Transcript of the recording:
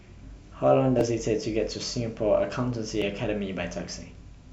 How Long Does IT Take to get to Singapore Accountancy Academy By Taxi